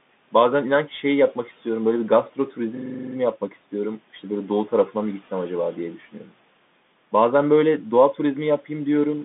Bazen inan ki şeyi yapmak istiyorum. Böyle bir gastro turizmi yapmak istiyorum. İşte böyle doğu tarafına mı gitsem acaba diye düşünüyorum. Bazen böyle doğa turizmi yapayım diyorum.